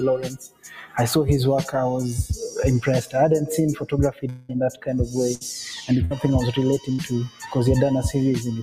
Lawrence. I saw his work. I was impressed. I hadn't seen photography in that kind of way, and it's something I was relating to because he had done a series in